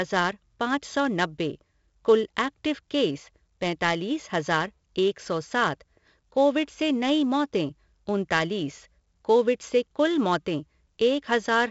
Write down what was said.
हज़ार पाँच सौ नब्बे, कुल ऐक्टिव केसः पैंतालीस हज़ार एक सौ सात, कोविड से नई मौतेः उनतालीस, कोविड से कुल मौतेः एक हज़ार